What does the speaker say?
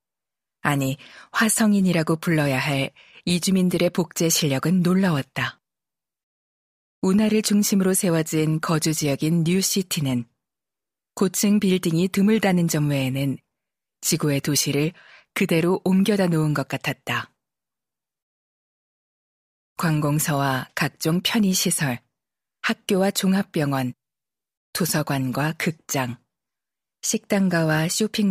아니 화성인이라고 불러야 할 이주민들의 복제 실력은 놀라웠다. 운하를 중심으로 세워진 거주 지역인 뉴시티는 고층 빌딩이 드물다는 점 외에는 지구의 도시를 그대로 옮겨다 놓은 것 같았다. 관공서와 각종 편의시설, 학교와 종합병원, 도서관과 극장, 식당가와